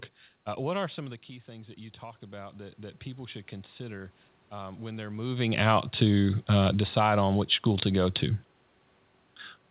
uh, what are some of the key things that you talk about that that people should consider um, when they're moving out to uh, decide on which school to go to?